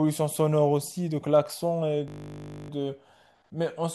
pollution sonore aussi, de klaxons et de, mais en soi,